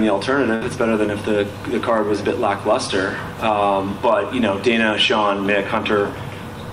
the alternative. It's better than if the, the card was a bit lackluster. Um, but, you know, Dana, Sean, Mick, Hunter,